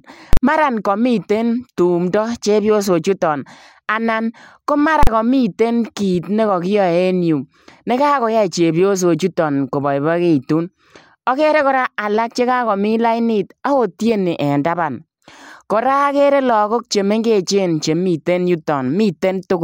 maran kamiten tumda chepyosook chutoon anan ko mara kamiten kiit nekakiyae en Yuu nekakoyai chepyosook chutoon kobaibaegituun agere kora che kagomiin lainit ago tienii en tabaan kora agere lagook che mengeechen chemiten yutoon miten tugul.